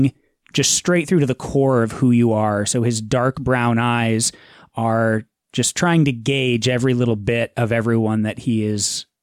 just straight through to the core of who you are. So his dark brown eyes are just trying to gauge every little bit of everyone that he is